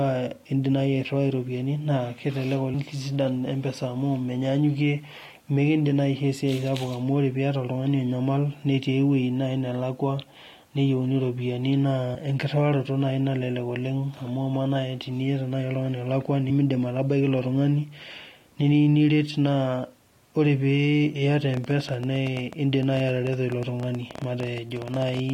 aa indim nai ariwai iropiyiani naa kelelek oleng',kitisidan mpesa amu menyaanyukie mikidim naai aishoo esiai sapuk amu teniyata oltungani onyamal netii nai ewoji nelakua, neyieuni iropiyiani naa enkiriwaroto naai nalelek oleng',amu ama nai teniyata oltungani olakua nimidim aitabaiki ilo tungani teyieu niret naa ore pee iyata mpesa iindim nai atareto ilo tungani matejo naai